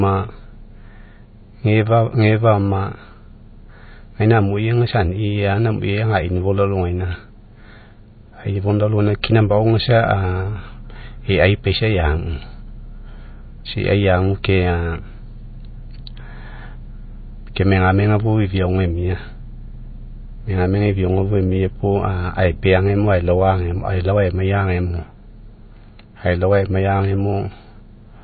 mo, gefa ma, gaina amui ga ai alogaina ai alogaina. Kina mao isa'a eai paisa eagu, isa eai eagu ke, ke megamega fou iviaoga emia. Megamega iviaoga fou emia puo, aipea agemo ailao aemai agemo. Ae lao aemai agemo.